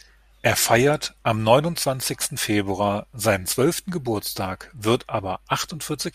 Er feiert am neunundzwanzigsten Februar seinen zwölften Geburtstag, wird aber achtundvierzig